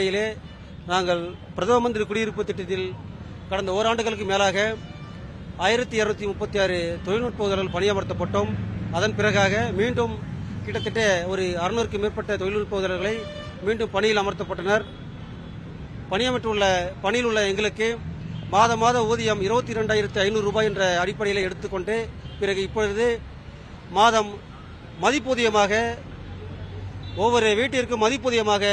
நாங்கள் பிரதம மந்திரி குடியிருப்பு திட்டத்தில் கடந்த ஓராண்டுகளுக்கு மேலாக ஆயிரத்தி இருநூத்தி முப்பத்தி ஆறு தொழில்நுட்ப உதவிகள் பணியமர்த்தப்பட்டோம் அதன் பிறகாக மீண்டும் கிட்டத்தட்ட ஒரு அறுநூறுக்கும் மேற்பட்ட தொழில்நுட்ப உதவிகளை மீண்டும் பணியில் அமர்த்தப்பட்டனர் பணியமற்றுள்ள பணியில் உள்ள எங்களுக்கு மாத மாத ஊதியம் இருபத்தி இரண்டாயிரத்து ஐநூறு ரூபாய் என்ற அடிப்படையில் எடுத்துக்கொண்டு பிறகு இப்பொழுது மாதம் மதிப்பூதியமாக ஒவ்வொரு வீட்டிற்கும் மதிப்பூதியமாக